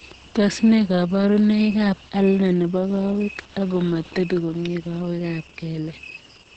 Tos nee kabarunoik ap Ulnar nepo kowek ak komatepii komie kowek ap keleek